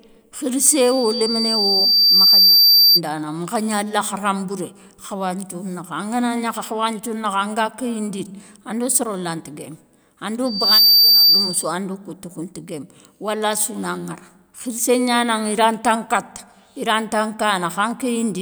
khirsé wo, léminé wo, makhagna kéyindana, makha gna lakhara nbouré, khawanthio nakha, angana gna khawanthio nakha anga kéyindini, ando soro lanta guémé, ando bané gana guémoussou ando koutou kou nta guémé walassou na ŋara, khirssé gna naŋa i ranta nkata, i ranta nkana khan kéyindina,